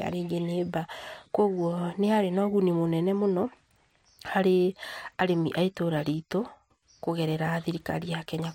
rĩngĩ nĩ mbaa. Kogwo nĩ yarĩ na ũguni mũnene mũno harĩ arĩmi a itũra ritu kũgerera thirikari ya Kenya